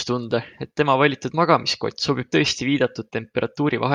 kindlustunde, et tema valitud magamiskott sobib tõesti viidatud temperatuurivahemikus